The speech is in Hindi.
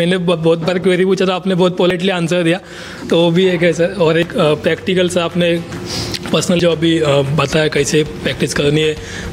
मैंने बहुत बार क्वेरी पूछा था आपने बहुत पोलाइटली आंसर दिया तो वो भी एक है सर और एक प्रैक्टिकल सर आपने पर्सनली जो अभी बताया कैसे प्रैक्टिस करनी है